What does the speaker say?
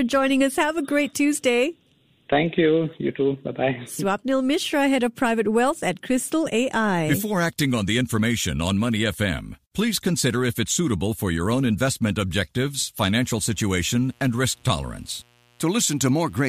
joining us. Have a great Tuesday. Thank you. You too. Bye bye. Swapnil Mishra, head of private wealth at Kristal.AI. Before acting on the information on Money FM, please consider if it's suitable for your own investment objectives, financial situation, and risk tolerance. To listen to more great